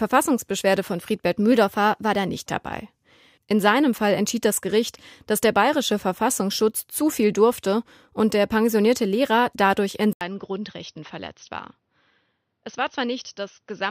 Verfassungsbeschwerde von Friedbert Mühldorfer war da nicht dabei. In seinem Fall entschied das Gericht, dass der bayerische Verfassungsschutz zu viel durfte und der pensionierte Lehrer dadurch in seinen Grundrechten verletzt war. Es war zwar nicht das gesamte